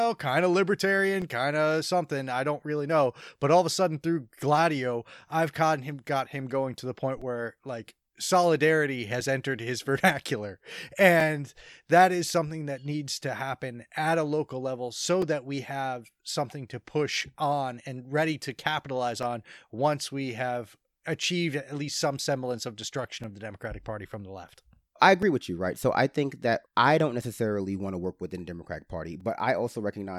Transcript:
know, kind of libertarian, kind of something. I don't really know. But all of a sudden, through Gladio, I've caught him, got him going to the point where like solidarity has entered his vernacular, and that is something that needs to happen at a local level so that we have something to push on and ready to capitalize on once we have achieved at least some semblance of destruction of the Democratic Party from the left. I agree with you, right? So I think that I don't necessarily want to work within the Democratic Party, but I also recognize